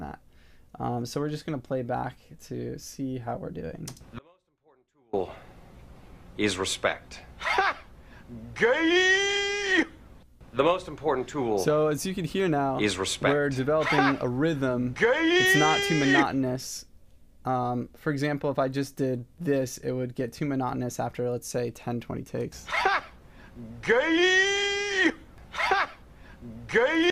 that. Um, so we're just going to play back to see how we're doing. The tool is respect. Ha! Gay! the most important tool. So as you can hear now, is respect. We're developing a rhythm. it's not too monotonous. Um, for example, if I just did this, it would get too monotonous after let's say 10, 20 takes. Ha! Gay! Ha! Gay!